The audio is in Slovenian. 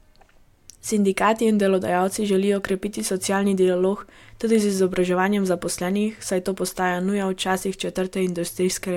Sindikati in delodajalci želijo krepiti socialni dialog tudi z izobraževanji zaposlenih, saj to postaja nuja v časih četrte industrijske